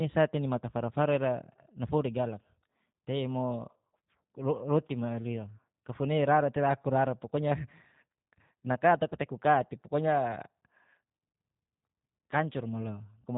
kafunisa tei nima tafaar fara i'ra nafuri gala, roti mali i'ra. kofuna i'ra ra tei ra aku rara tei pokoknya naka taku taku ka pokoknya kancor malo.